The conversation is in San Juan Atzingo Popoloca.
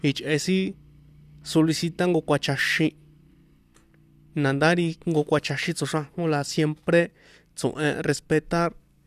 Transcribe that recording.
ichꞌe sin solicitar jnko kjuachaxín nadá ri jnko kjuachaxin tsoxrajon na siempre tso̱hen respetar